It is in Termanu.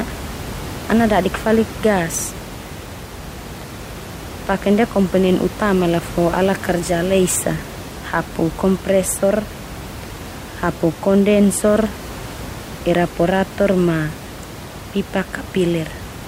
ana dadik falik gas. Pake ndia komponen utama la fo ala kerja la esa. Hapu kompresor, hapu kosndensor, eraporator, ma Pipa kapiler.